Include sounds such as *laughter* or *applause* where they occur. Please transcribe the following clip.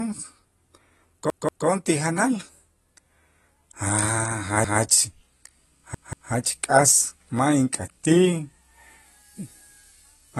ko'on ti janal *hesitation* jach jach k'as ma' ink'atj